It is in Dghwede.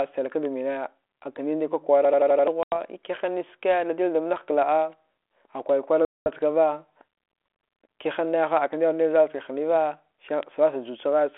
aka ndiɗnda kwakwara zalghuwa ikiha nachske hava dadilda mnagh kla. a aka kwararikwarn chkava kihanne ha aka ndiɗaru ndiɗan zalchka hniva thaghullakcha juwachagha